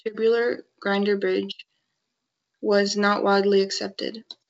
tubular girder bridge was not widely accepted.